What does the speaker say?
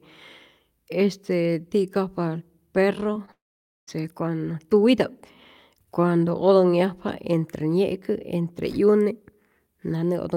este tikajpa, perro este cuando tuwita'p cuando otonyajpa entre nye'kä, entre 'yune na